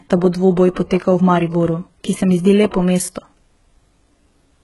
da bo dvoboj potekal v Mariboru, ki se mi zdi lepo mesto.